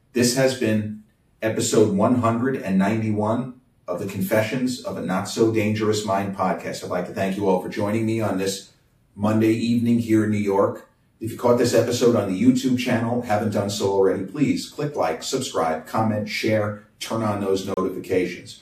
This has been episode 191 of the Confessions of a Not So Dangerous Mind podcast. I'd like to thank you all for joining me on this Monday evening here in New York. If you caught this episode on the YouTube channel, haven't done so already, please click like, subscribe, comment, share, turn on those notifications.